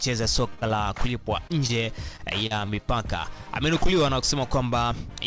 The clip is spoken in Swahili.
akicheza soka la kulipwa nje eh, ya mipaka. Amenukuliwa na kusema kwamba